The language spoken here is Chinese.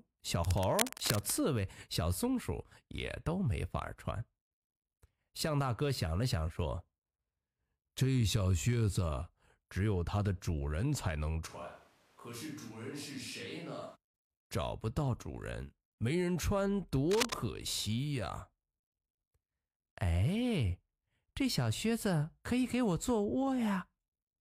小猴、小刺猬、小松鼠也都没法穿。向大哥想了想说：“这小靴子只有它的主人才能穿，可是主人是谁呢？找不到主人，没人穿，多可惜呀！”哎，这小靴子可以给我做窝呀！